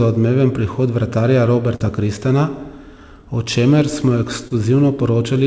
za odmeven prihod vratarja Roberta Kristana, o čemer smo ekskluzivno poročali